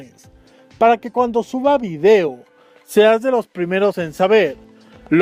Para que cuando suba video, seas de los primeros en saber